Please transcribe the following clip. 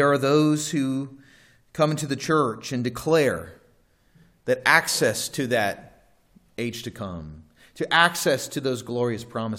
there are those who come into the church and declare that access to that age to come, to access to those glorious promises,